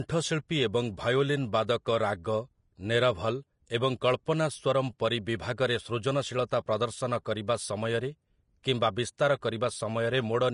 କଣ୍ଠଶିଳ୍ପୀ ଏବଂ ଭାୟୋଲିନ୍ ବାଦକ ରାଗ, ନେରଭଲ୍ ଏବଂ କଳ୍ପନାଶ୍ୱରମ୍ ପରି ବିଭାଗରେ ସୃଜନଶୀଳତା ପ୍ରଦର୍ଶନ କରିବା ସମୟରେ କିମ୍ବା ବିସ୍ତାର କରିବା ସମୟରେ ମୋଡ଼